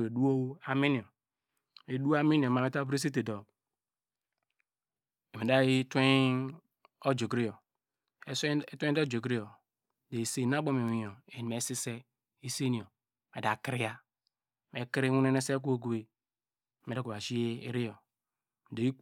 dow amin yor me dowo amin yor ma eta vresite do me da tuwe ojukro yor, etuwede ojukro iyor de esen nu abo me sise isenyor me da kriye me kre wonese okove me dakro va siye iri yor do ikpol